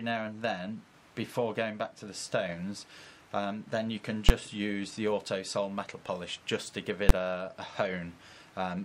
now and then before going back to the stones um, then you can just use the Autosol metal polish just to give it a, a hone. Um,